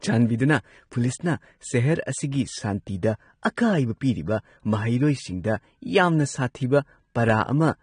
ꯆꯥꯟꯕꯤꯗꯨꯅ ꯄꯨꯂꯤꯁꯅ ꯁꯦꯍꯔ ꯑꯁꯤꯒꯤ ꯁꯥꯟꯇꯤꯗ ꯑꯀꯥꯏꯕ ꯄꯤꯔꯤꯕ ꯃꯍꯩꯔꯣꯏꯁꯤꯡꯗ ꯌꯥꯝꯅ ꯁꯥꯊꯤꯕ ꯄꯥꯔꯥ ꯑꯃ